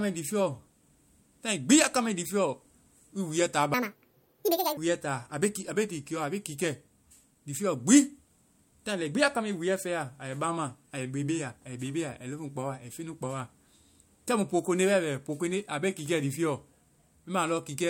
lifiɛɔ, time gbi ya kamae lifiɛɔ, i wuuɛ taa baaŋma. I be kɛkia, i wúuɛ taa. A be ki-abe ti kiɔ. A be kiikɛ. Lifiɛɔ gbi. taaŋ lɛi gbi ya kamae, i wúuɛ fɛya. A bɛ baaŋma. Ai bebeya. Ai bebeya. Ai lɔŋfeŋ kpaoa. Ai feŋnu kpaoa. Kɛ mu pookonde wae bɛ. Pookonde, a be kiikɛ lifiɛɔ. Bɛma alɔ, kiikɛ,